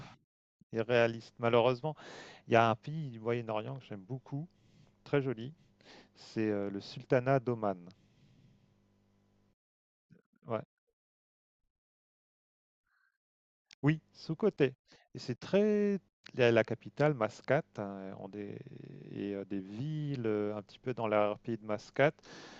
irréaliste. Malheureusement, il y a un pays du Moyen-Orient que j'aime beaucoup, très joli. C'est euh, le Sultanat d'Oman. Ouais. Oui, sous côté. Et c'est très la, la capitale Mascate hein, ont des, et euh, des villes euh, un petit peu dans l'arrière-pays de Mascate